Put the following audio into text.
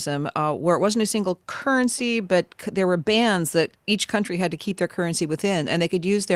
uh, where it wasn't a single currency, but c- there were bands that each country had to keep their currency within, and they could use their